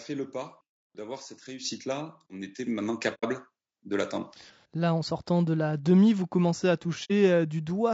fait le pas. D'avoir cette réussite-là, on était maintenant capable de l'atteindre. Là, en sortant de la demi, vous commencez à toucher euh, du doigt